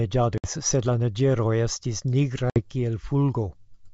neĝadus, sed la neĝeroj estis nigraj kiel fulgo.